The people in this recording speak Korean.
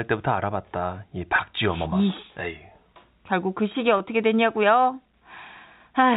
할 때부터 알아봤다. 이 박지호 엄마. 결국 그 시기에 어떻게 됐냐고요? 아휴,